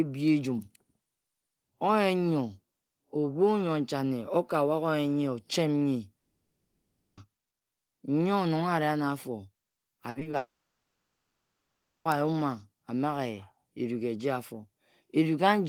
ebi ejum oyen nyo, ebhu nyo nchane oka waghe oyen nyi, o chem nyi. nyo nong ari ano afo, a bhib a a yum a, a maghe eruk eje afo. Eruk a